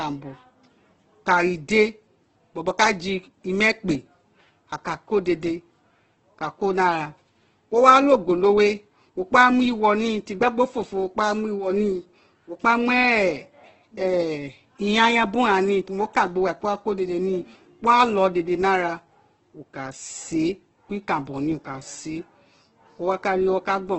ranbo wo kara idé bobo ka je im ekpé a ka ko dede a ka ko ni ara wo wa lo ogolo wé wa mu ni igbagba ofofo wo wa mu ni iwo kpé ra mu iyanyan biri uran ghan ni ti me ka wo kpé wa ko dédé ni wo wa lo dede ni ara wo ka sé ko ikanranbo ni wo ka sé iwo wa ri owa ka gbọrọn